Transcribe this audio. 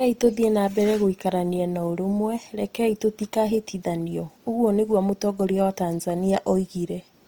"Rekei tũthiĩ na mbere gũikarania na ũrũmwe; rekei tũtikanahĩtithanio, " ũguo nĩguo mũtongoria wa Tanzania oigire".